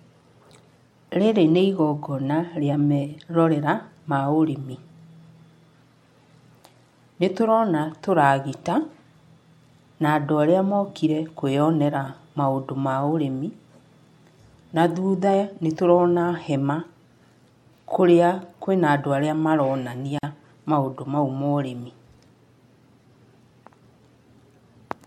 Rĩrĩ nĩ igongona rĩa merorera ma ũrĩmi. Nĩ tũrona tũragita, na andũ arĩa mokire kwĩonera maũndũ ma ũrĩmi, na thutha nĩ tũrona hema kũrĩa kwĩna andũ arĩa maronania maũndũ mau ma ũrĩmi.